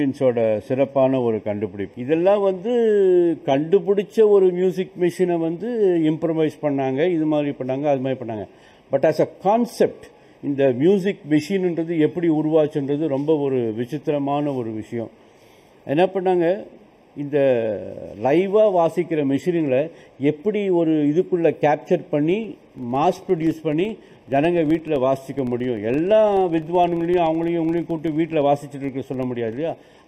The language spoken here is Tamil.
ஆஸ்ட்ரியன்ஸோட சிறப்பான ஒரு கண்டுபிடிப்பு இதெல்லாம் வந்து கண்டுபிடிச்ச ஒரு மியூசிக் மிஷினை வந்து இம்ப்ரமைஸ் பண்ணாங்க இது மாதிரி பண்ணாங்க அது மாதிரி பண்ணாங்க பட் ஆஸ் அ கான்செப்ட் இந்த மியூசிக் மிஷின்ன்றது எப்படி உருவாச்சுன்றது ரொம்ப ஒரு விசித்திரமான ஒரு விஷயம் என்ன பண்ணாங்க இந்த லைவாக வாசிக்கிற மிஷினுங்களை எப்படி ஒரு இதுக்குள்ளே கேப்சர் பண்ணி மாஸ் ப்ரொடியூஸ் பண்ணி ஜனங்கள் வீட்டில் வாசிக்க முடியும் எல்லா வித்வான்களையும் அவங்களையும் இவங்களையும் கூப்பிட்டு வீட்டில் வாசிச்சுட்டு இருக்க சொல்ல முடியாது இல்லையா